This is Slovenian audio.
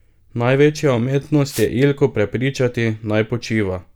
Največja umetnost je Ilko prepričati, naj počiva.